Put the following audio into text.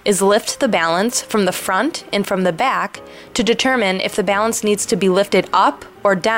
is lift the balance from the front and from the back to determine if the balance needs to be lifted up or